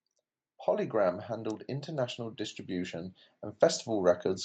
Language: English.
PolyGram handled international distribution and Festival Records